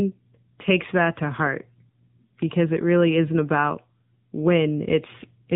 takes that to heart because it really isn't about when, it's